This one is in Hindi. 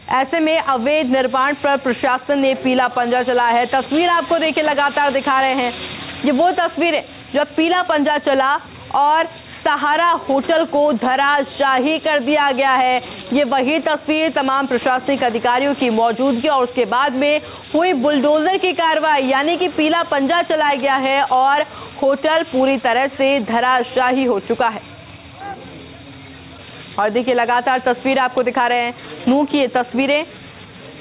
ऐसे में अवैध निर्माण पर प्रशासन ने पीला पंजा चला है तस्वीर आपको देखिए लगातार दिखा रहे हैं ये वो तस्वीर है जब पीला पंजा चला और सहारा होटल को धराशाही कर दिया गया है ये वही तस्वीर तमाम प्रशासनिक अधिकारियों की मौजूदगी और उसके बाद में हुई बुलडोजर की कार्रवाई यानी कि पीला पंजा चलाया गया है और होटल पूरी तरह से धराशाही हो चुका है और देखिए लगातार तस्वीर आपको दिखा रहे हैं मुंह की ये तस्वीरें